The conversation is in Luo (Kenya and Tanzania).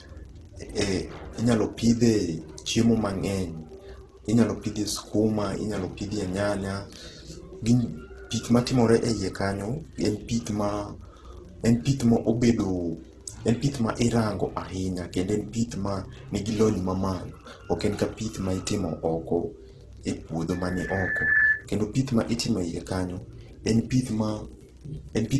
inyalo pidhie chiemo mang'eny. Inyalo pidhie skuma, inyalo pidhie nyanya. Pith matimore e yie kanyo en pith ma en pith ma obedo, en pith ma irango ahinya. Kendo en pith ma nigi lony ma malo. Ok en ka pith ma itimo e oko e puodho mani oko. Kendo pith ma itime yie kanyo en pith ma en pith